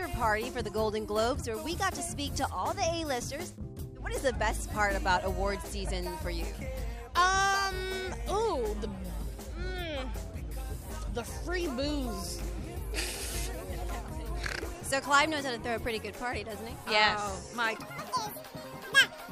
party for the Golden Globes where we got to speak to all the A-listers. What is the best part about award season for you? Um, oh, the, mm, the free booze. So Clive knows how to throw a pretty good party, doesn't he? Yes. Oh my, this is the